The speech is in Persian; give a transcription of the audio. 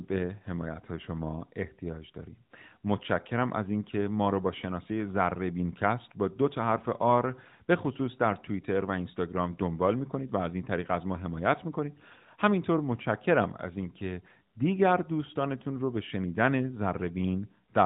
به حمایت های شما احتیاج داریم متشکرم از اینکه ما رو با شناسه ذره کست با دو تا حرف آر به خصوص در توییتر و اینستاگرام دنبال میکنید و از این طریق از ما حمایت میکنید همینطور متشکرم از اینکه دیگر دوستانتون رو به شنیدن ذره